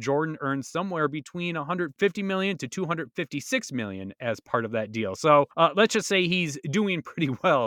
Jordan earned somewhere between 150 million to 256 million as part of that deal. So uh, let's just say he's doing pretty well,